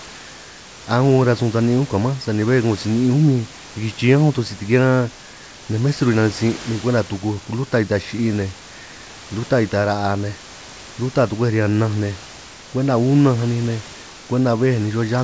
a'ngo rasun ta ni'in unj ka' manj, sani bé 'ngo si ni'in unj min riki chiñán nunj toj si tikián nej maestru nan sin' min kwenta tukuj luta ita chi'i nej luta ita ra'a nej luta tukwej riñan nnanj nej, kwenta unanj ninj nej kwenta bbej ninj rruhua